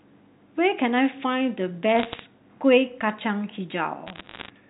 where can I find the best Kuih Kacang hijau